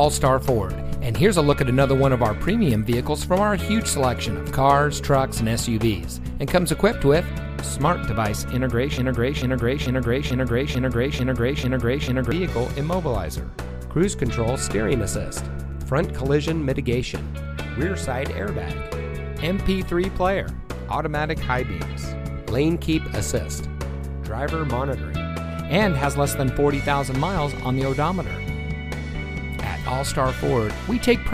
Star Ford, and here's a look at another one of our premium vehicles from our huge selection of cars, trucks, and SUVs, and comes equipped with smart device integration, vehicle immobilizer, cruise control steering assist, front collision mitigation, rear side airbag, MP3 player, automatic high beams, lane keep assist, driver monitoring, and has less than 40,000 miles on the odometer. All Star Ford, we take